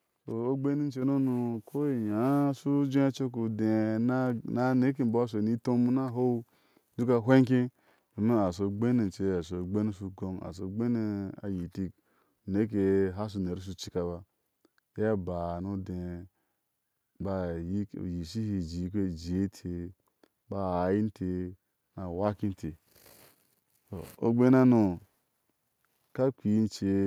aba. nte shoke jee